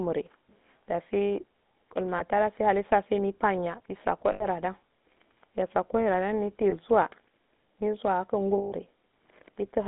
ngumni dasi ngolmatalah sohasin nipalawyye isah koh eraddan esa kureddan eeh zuwa mizuwa ngumur mitu